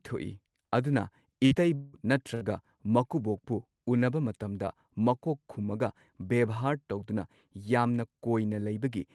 ꯊꯣꯛꯏ ꯑꯗꯨꯅ ꯏꯇꯩꯕꯨ ꯅꯠꯇ꯭ꯔꯒ ꯃꯀꯨꯕꯣꯛꯄꯨ ꯎꯟꯅꯕ ꯃꯇꯝꯗ ꯃꯀꯣꯛ ꯈꯨꯝꯃꯒ ꯕꯦꯚꯥꯔ ꯇꯧꯗꯨꯅ ꯌꯥꯝꯅ ꯀꯣꯏꯅ ꯂꯩꯕꯒꯤ